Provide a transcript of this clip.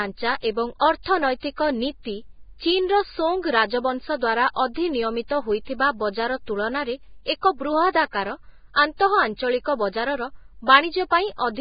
ଢାଂଚା ଏବଂ ଅର୍ଥନୈତିକ ନୀତି, ଚୀନ୍‌ର ସୋଙ୍ଗ୍‌ ରାଜବଂଶ ଦ୍ୱାରା ଅଧିନିୟମିତ ହୋଇଥିବା ବଜାର ତୁଳନାରେ ଏକ ବୃହଦାକାର, ଆନ୍ତଃ-ଆଞ୍ଚଳିକ ବଜାରର ବାଣିଜ୍ୟ ପାଇଁ